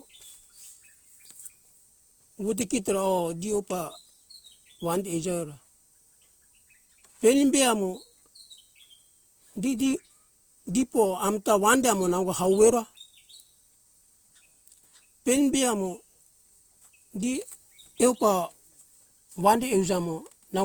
wuti kitere oh di oupa wandi eija eora penimbe amo didi dipo amta wandi amo nango hauwera penimbe amo gi peupa wande euja mo nango